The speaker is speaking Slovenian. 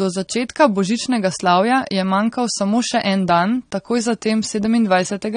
Do začetka božičnega slavja je manjkal samo še en dan, takoj zatem, sedemindvajsetega,